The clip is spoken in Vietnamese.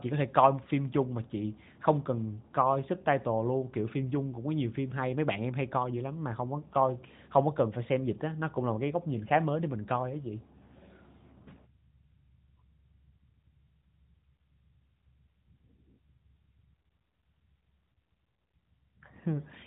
chị có thể coi phim Trung mà chị không cần coi subtitle luôn kiểu phim Trung cũng có nhiều phim hay mấy bạn em hay coi dữ lắm mà không có coi không có cần phải xem dịch á nó cũng là một cái góc nhìn khá mới để mình coi á chị